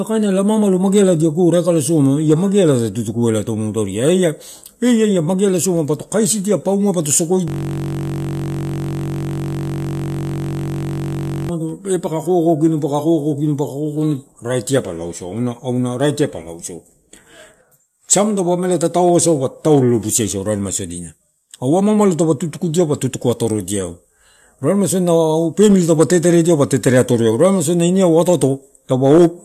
ela ama amalo megeala diala goreakuisoma ia magealala tutuku elato mutoruia eiaeia mageala soma pato kasidia paumuo i pato sogoidia umado ita lae paka kokokina paks kokokina raitiai pa loosau siamela taupa ameala tataoaisu pa tataololo busia isau, raremasodina au ama amalo taupa tutukudiaeu pa tutuku atorodia eu rarema sodina au pamli taupa teteredia eu pa tetere atorodiaeu, raremai sodina ine au atoato taupa oku.